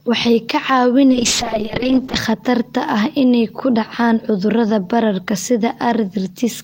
Waxay kaa caawinaysaa yaraynta khatarta ah inay ku dhacaan cudurrada bararka sida arthritis-ka.